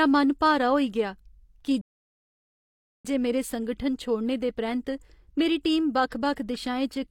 मन भारा होई गेआ की जे मेरे संगठन छोड़ने दे परैंत्त मेरी टीम बक्ख बक्ख दिशाएं च